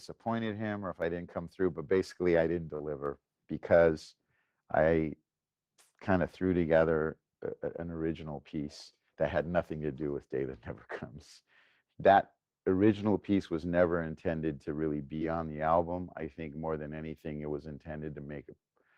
disappointed him or if I didn't come through, but basically I didn't deliver because I kind of threw together a, an original piece that had nothing to do with Day That Never Comes. That original piece was never intended to really be on the album. I think more than anything, it was intended to make